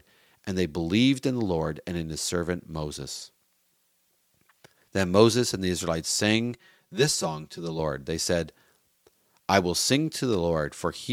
and they believed in the Lord and in his servant Moses. Then Moses and the Israelites sang this song to the Lord. They said, I will sing to the Lord, for he